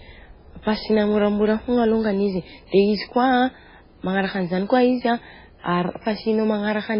pasina moramora fogna alôngany izy, dia izy kôa an magnaraka an'izany kôa izy an pasinô magnaraka an